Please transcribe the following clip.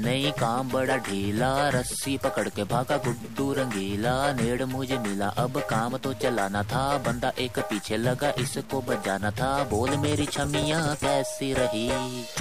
नहीं काम बड़ा ढीला रस्सी पकड़ के भागा गुड्डू रंगीला नेड़ मुझे मिला अब काम तो चलाना था बंदा एक पीछे लगा इसको बजाना था बोल मेरी छमिया कैसी रही